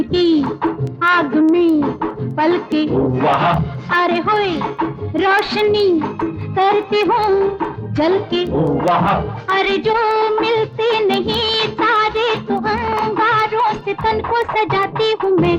की आग में पल की अरे होए रोशनी करती हूँ जल के अरे जो मिलते नहीं सारे तो अंगारों से तन को सजाती हूँ मैं